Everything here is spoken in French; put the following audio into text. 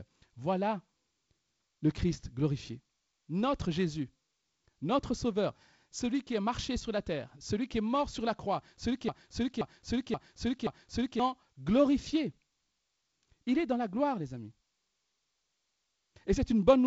Voilà le Christ glorifié, notre Jésus, notre Sauveur, celui qui est marché sur la terre, celui qui est mort sur la croix, celui qui maintenant glorifié. Il est dans la gloire, les amis. Et c'est une bonne